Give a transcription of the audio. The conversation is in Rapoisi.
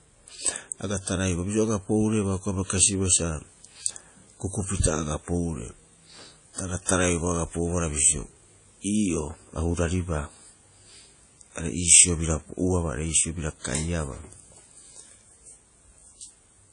aga tarai'o bisio aga po'urebaa a uka bai kasiba sa kukupita aga po'ureu. Ta aga tarai'o'upa aga po'ubohara bisio, ii'oo a huraribaa are iisio bira po'uabaa are ii'sio bira kaiabaa.